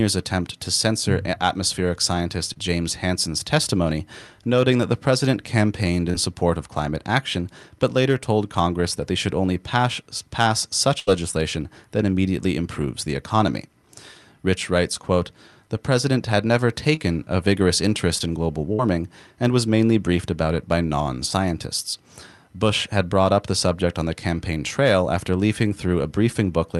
attempt to censor atmospheric scientist James Hansen's testimony, noting that the president campaigned in support of climate action, but later told Congress that they should only pass, pass such legislation that immediately improves the economy. Rich writes, quote, the president had never taken a vigorous interest in global warming and was mainly briefed about it by non scientists. Bush had brought up the subject on the campaign trail after leafing through a briefing booklet